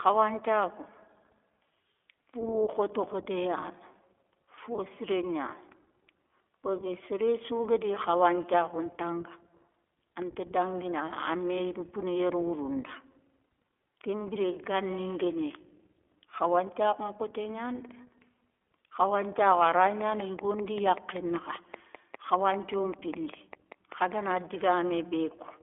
khawanthiakhou, fokhote khotéyana, fo siré gnani, peugué séréssou ga di khawanthiakhou,. ntanga, anta danguini amé yiri mpouné yéréwourou nda. Kén mbiré, gani ngagni khawanthiakhou nkhoté gnani dé, khawanthiakhou aray gnana yigo ndi yakhé nakha, khawanthio mpili, kha gana digamé bé ko,